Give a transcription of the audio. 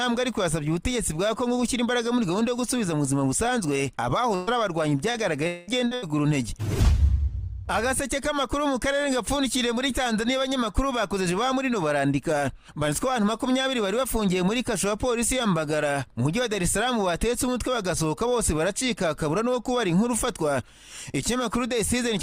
ntambwe ariko yasabye ubutegetsi bwa Kongo gushyira imbaraga muri gahunda yo gusubiza mu buzima busanzwe abahoze ari abarwanyi byagaragaye ugenda bigura intege agaseke k'amakuru mu karere gapfundikiriye muri tanzania abanyamakuru bakozeje ba muri no barandika banditswe abantu makumyabiri bari bafungiye muri kasho ya polisi ya mbagara mu mujyi wa dar es salaam batetse umutwe bagasohoka bose baracika hakabura n'uwo kubara inkuru ufatwa ikinyamakuru the season